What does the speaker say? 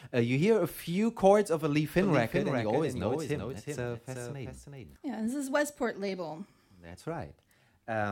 uh, you hear a few chords of a lee finn record and you always know it's him that's uh, fascinating yeah this is westport label that's right